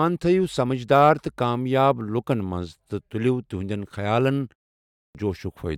پان تھٲیِو سَمِجدار تہٕ کامیاب لُکَن مَنٛز تہٕ تُلِو تِہِنٛدٮ۪ن خَیالَن جوشُک فٲیدٕ۔